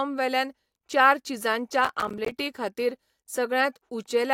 वेल्यान चार चीजांच्या ऑम्लेटीखातीर सगळ्यांत ऊंचेल्या